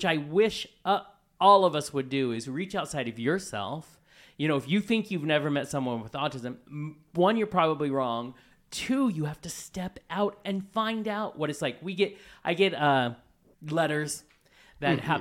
I wish uh, all of us would do, is reach outside of yourself. You know, if you think you've never met someone with autism, one, you're probably wrong. Two, you have to step out and find out what it's like. We get, I get uh, letters that mm-hmm.